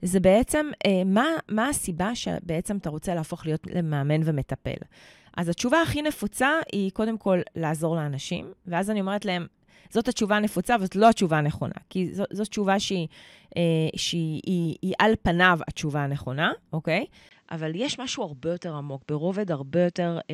זה בעצם, אה, מה, מה הסיבה שבעצם אתה רוצה להפוך להיות למאמן ומטפל? אז התשובה הכי נפוצה היא קודם כל לעזור לאנשים, ואז אני אומרת להם, זאת התשובה הנפוצה, וזאת לא התשובה הנכונה, כי זו, זו תשובה שהיא, אה, שהיא היא, היא על פניו התשובה הנכונה, אוקיי? אבל יש משהו הרבה יותר עמוק, ברובד הרבה יותר אה,